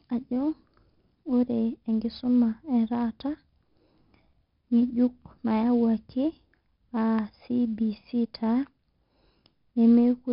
ajo ore enkisuma etata ng'ejuk nayawuaki aa CBC taa nemukure